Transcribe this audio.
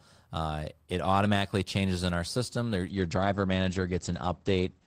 Uh, it automatically changes in our system. There, your driver manager gets an update